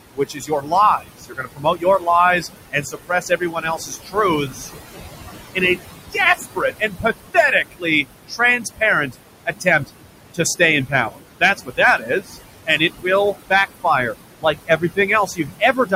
which is your lies. You're going to promote your lies and suppress everyone else's truths in a desperate and pathetically transparent attempt to stay in power. That's what that is and it will backfire like everything else you've ever done